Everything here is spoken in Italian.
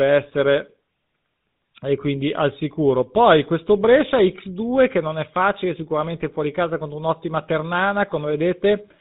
essere e quindi al sicuro poi questo Brescia x2 che non è facile sicuramente fuori casa con un'ottima ternana come vedete